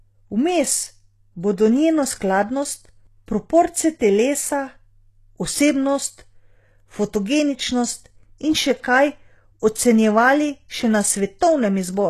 Vmes bodo njeno skladnost, proporce telesa, osebnost, fotogeničnost in še kaj ocenjevali še na svetovnem izboru.